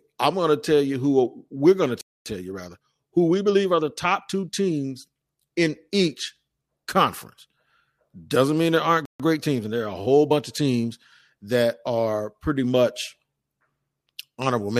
I'm going to tell you who we're going to tell you rather who we believe are the top two teams in each conference. Doesn't mean there aren't great teams, and there are a whole bunch of teams that are pretty much honorable